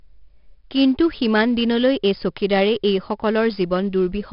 কিন্তু সিমান দিনলৈ এই চকীদাৰে এইসকলৰ জীৱন দুৰ্বিষহ